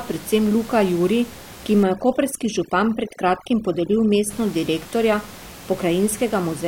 predvsem Luka Juri, ki mu je koprski župan pred kratkim podelil mesto direktorja Pokrajinskega